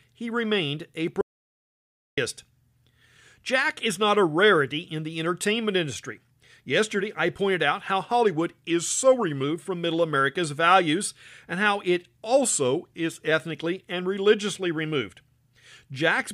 he remained a atheist. Jack is not a rarity in the entertainment industry. Yesterday, I pointed out how Hollywood is so removed from Middle America's values and how it also is ethnically and religiously removed. Jack's